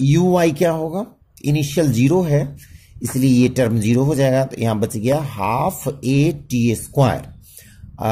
you Y क्या होगा initial zero है इसलिए ये टर्म जीरो हो जाएगा तो यहाँ बच गया हाफ ए टी स्क्वायर